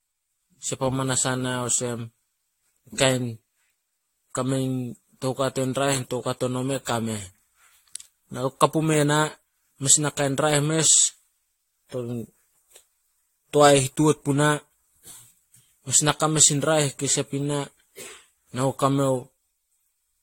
Sep amanas yana olsem kame in toukato in raeh ain toukato i nome ka meh. Ka pume na, mes naka raeh mes to taoe hituat puna, mes naka mes in raeh kei sep ina,